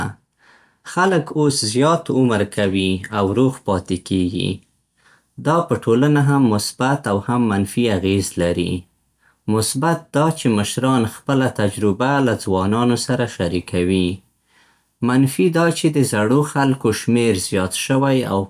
خلک اوس زیات عمر کوي او روغ پاتې کېږي. دا په ټولنه هم مثبت او هم منفي اغېز لري. مثبت دا چې مشران خپله تجربه له ځوانانو سره شریکوي. منفي دا چې د زړو خلکو شمېر زیات شوی او